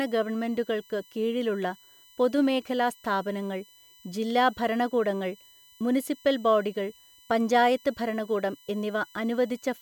ഗവണ്മെന്റുകള്‍ക്ക് കീഴിലുള്ള പൊതുമേഖലാ സ്ഥാപനങ്ങള്‍, ജില്ലാ ഭരണകൂടങ്ങള്‍, മുനിസിപ്പല്‍ ബോഡികള്‍ പഞ്ചായത്ത് ഭരണകൂടം എന്നിവ അനുവദിച്ച